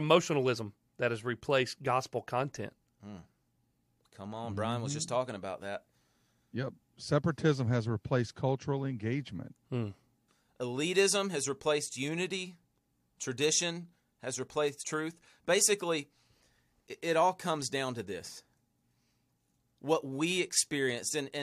emotionalism that has replaced gospel content? Hmm. Come on, Brian mm-hmm. was just mm-hmm. talking about that. Yep. Separatism has replaced cultural engagement. Hmm. Elitism has replaced unity, tradition, has replaced truth. Basically, it all comes down to this. What we experienced, and,